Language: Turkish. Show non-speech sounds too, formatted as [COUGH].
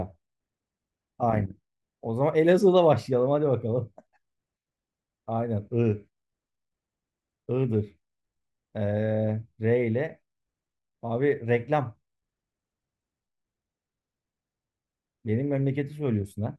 Aynen. O zaman Elazığ'da başlayalım. Hadi bakalım. [LAUGHS] Aynen. I. I'dır. Ee, R ile. Abi reklam. Benim memleketi söylüyorsun ha.